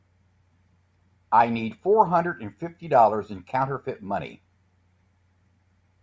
I need four hundred and fifty dollars in counterfeit money.